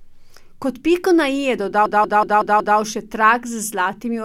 Kot piko na i je dodal še trak z zlatimi